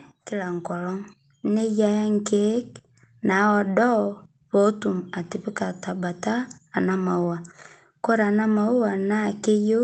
kila enkolong meyiaya nkiek naado petum atipika tenkalo enamaua koree enamaua na keyieu